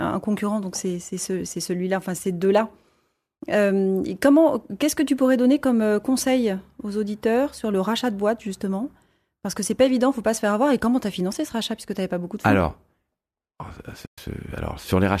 un concurrent, donc c'est celui-là, enfin ces deux-là. Euh, comment, qu'est-ce que tu pourrais donner comme euh, conseil aux auditeurs sur le rachat de boîte justement Parce que c'est pas évident, faut pas se faire avoir. Et comment tu as financé ce rachat puisque tu n'avais pas beaucoup de fonds Alors, oh, alors sur les rachats,